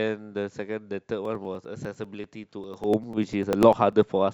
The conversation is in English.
then the second the third one was accessibility to a home which is a lot harder for us